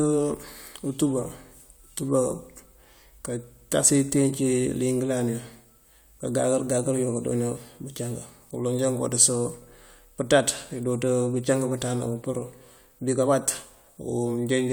utúbá, utúbá káaţasi iteenc ilingëlaanuyun kaanka ngáyël gayël ngëëndona bëëncang ngëloŋ ajá ngëëwáţës soŋ pëţaţ di dúuţ bëëncang bëëmëëntáandáanbu pur undí káwat mëënjeenj